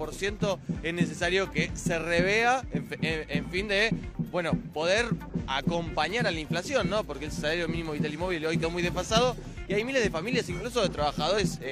40%, es necesario que se revea en, fin de, bueno, poder acompañar a la inflación, ¿no? Porque el salario mínimo vital y móvil hoy quedó muy desfasado y hay miles de familias, incluso de trabajadores